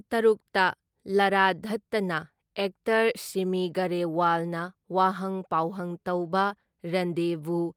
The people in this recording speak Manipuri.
ꯇꯔꯨꯛꯇ ꯂꯥꯔꯥ ꯗꯠꯇꯥꯅ ꯑꯦꯛꯇꯔ ꯁꯤꯃꯤ ꯒꯔꯦꯋꯥꯜꯅ ꯋꯥꯍꯪ ꯄꯥꯎꯍꯪ ꯇꯧꯕ ꯔꯟꯗꯦꯚꯨ